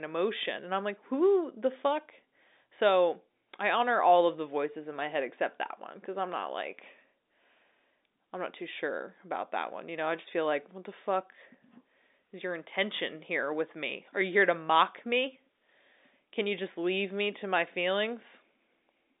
an emotion." And I'm like, "Who the fuck?" So I honor all of the voices in my head except that one because I'm not like I'm not too sure about that one. You know, I just feel like, what the fuck is your intention here with me? Are you here to mock me? Can you just leave me to my feelings?